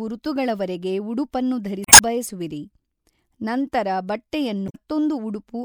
ಋತುಗಳವರೆಗೆ ಉಡುಪನ್ನು ಧರಿಸಲು ಬಯಸುವಿರಿ, ನಂತರ ಬಟ್ಟೆಯನ್ನು ಮತ್ತೊಂದು ಉಡುಪು